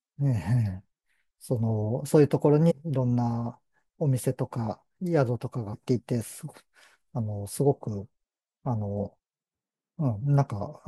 ねえ、その、そういうところにいろんなお店とか宿とかがっていて、すご、あの、すごく、あの、うん、なんか、